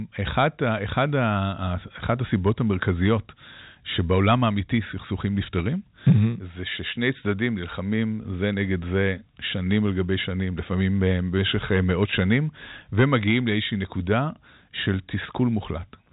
אחת, אחת, אחת, אחת הסיבות המרכזיות שבעולם האמיתי סכסוכים נפתרים, mm-hmm. זה ששני צדדים נלחמים זה נגד זה שנים על גבי שנים, לפעמים אה, במשך אה, מאות שנים, ומגיעים לאיזושהי נקודה של תסכול מוחלט.